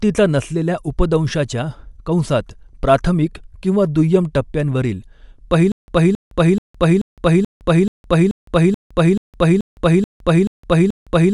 नसलेल्या उपदंशाच्या कंसात प्राथमिक किंवा दुय्यम टप्प्यांवरील पहिल्या